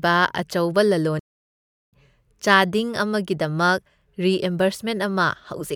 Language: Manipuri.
ꯑꯆꯧꯕ ꯂꯂꯣꯟ ꯆꯥꯗꯤꯡ ꯑꯃꯒꯤꯗꯃꯛ ꯔꯤꯏꯝꯕꯔꯁꯃꯦꯟꯠ ꯑꯃ ꯍꯧꯖꯤꯛꯇ